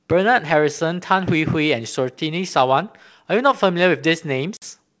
Bernard Harrison Tan Hwee Hwee and Surtini Sarwan are you not familiar with these names